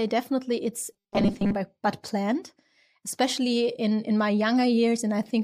definitely it's anything by, but planned, especially in, in my younger years. And I think